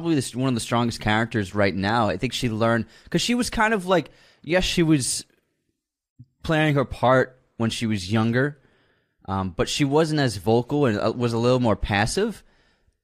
the, one of the strongest characters right now. I think she learned because she was kind of like, yes, she was playing her part when she was younger um, but she wasn't as vocal and uh, was a little more passive,